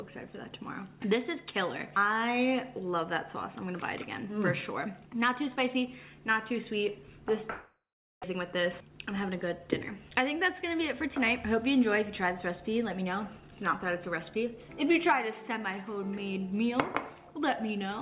excited for that tomorrow. This is killer. I love that sauce. I'm gonna buy it again, mm. for sure. Not too spicy, not too sweet. This amazing with this. I'm having a good dinner. I think that's gonna be it for tonight. I hope you enjoy. If you try this recipe, let me know. Not that it's a recipe. If you try this semi-homemade meal, let me know.